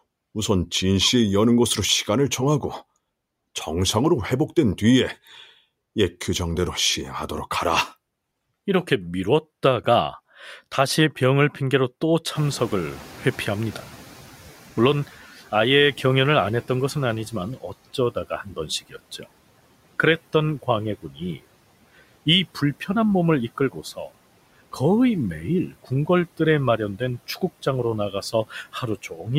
우선 진 씨의 여는 곳으로 시간을 정하고 정상으로 회복된 뒤에 옛 규정대로 시행하도록 하라. 이렇게 미뤘다가 다시 병을 핑계로 또 참석을 회피합니다. 물론 아예 경연을 안 했던 것은 아니지만 어쩌다가 한 번씩이었죠. 그랬던 광해군이 이 불편한 몸을 이끌고서 거의 매일 궁궐들에 마련된 추국장으로 나가서 하루 종일